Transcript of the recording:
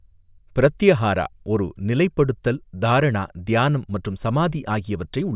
பிரத்தியஹாரா ஒரு நிலைப்படுத்தல் தாரணா தியானம் மற்றும் சமாதி ஆகியவற்றை